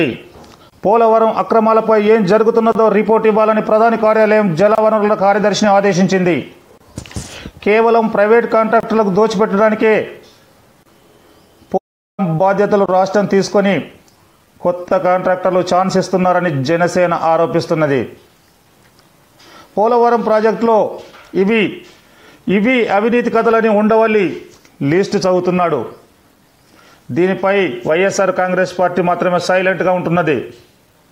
పోలవరం అక్రమాలపై ఏం జరుగుతున్నదో రిపోర్ట్ ఇవ్వాలని ప్రధాని కార్యాలయం జలవనరుల కార్యదర్శిని ఆదేశించింది కేవలం ప్రైవేట్ కాంట్రాక్టర్లకు దోచిపెట్టడానికే బాధ్యతలు రాష్ట్రం తీసుకొని కొత్త కాంట్రాక్టర్లు ఛాన్స్ ఇస్తున్నారని జనసేన ఆరోపిస్తున్నది పోలవరం ప్రాజెక్టులో ఇవి ఇవి అవినీతి కథలని ఉండవల్లి లిస్ట్ చదువుతున్నాడు దీనిపై వైఎస్ఆర్ కాంగ్రెస్ పార్టీ మాత్రమే సైలెంట్గా ఉంటున్నది